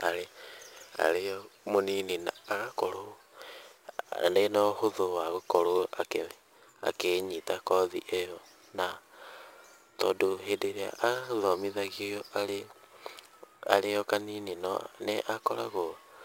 arĩ o mũnini, na agakorwo ena ũhũthũ wa gũkorwo akĩnyita kothi ĩyo, na tondũ hĩndĩ ĩrĩa athomithagio arĩ , arĩ o kanini nĩ akoragwo